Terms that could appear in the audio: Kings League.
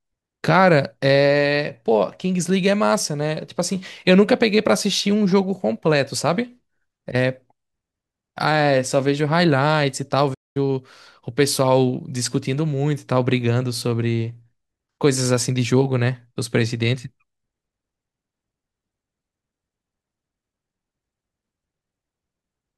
Cara, é. Pô, Kings League é massa, né? Tipo assim, eu nunca peguei pra assistir um jogo completo, sabe? É, Ah, é, só vejo highlights e tal, vejo o pessoal discutindo muito e tal, brigando sobre coisas assim de jogo, né? Os presidentes.